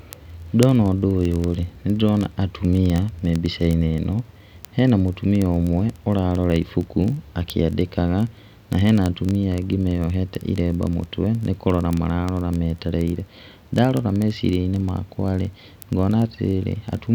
Ndona ũndũ ũyũ rĩ, nĩ ndĩrona atumia me mbica-inĩ ĩno, hena mũtumia ũmwe ũrarora ibuku akĩandĩkaga, na hena atumia angĩ meyohete irembe mũtwe nĩ kũrora mararora metereire, ndarora meciria-inĩ makwa rĩ, ngona